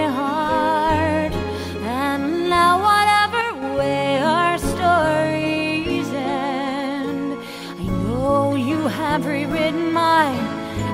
you have rewritten mine